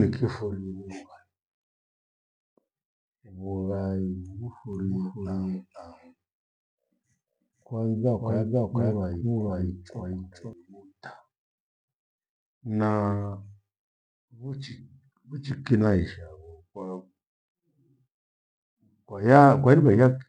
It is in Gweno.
nikifurie ni vughai. Vughai niufurie thanu. Kwanza ukayak- vughai kwaichwa kuandaa ighuta. Naaaa vuchi, vuchi- kinaishagho kwao, kwa- yaa kwairima iyaki